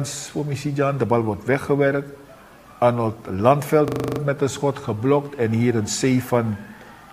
kans voor Misijan. De bal wordt weggewerkt. Arnold Landveld met een schot geblokt. En hier een save van